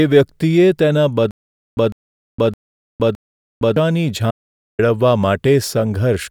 વ્યક્તિએ તેના બધા આશાની મેળવવા માટે સંઘર્ષ